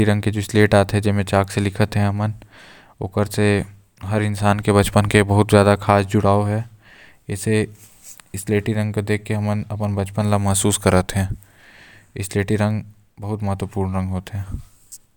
महंगा भी बिकते।